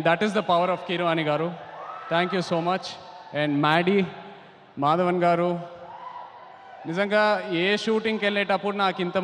that is the power of Keeravani garu thank you so much and Maddy Madhavan garu నిజంగా ఏ షూటింగ్కి వెళ్ళేటప్పుడు నాకు